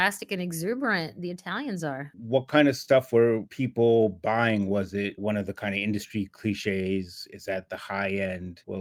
and exuberant the Italians are. What kind of stuff were people buying? Was it one of the kind of industry cliches? Is that the high end will